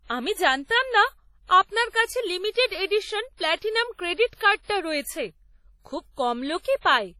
আমি জানতাম না আপনার কাছে লিমিটেড এডিশন প্ল্যাটিনাম ক্রেডিট কার্ডটা রয়েছে। খুব কম লোকই পায়।